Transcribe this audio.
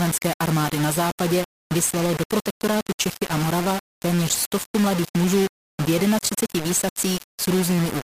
armády na západě vyslalo do protektorátu Čechy a Morava téměř stovku mladých mužů v 31 výsadcích s různými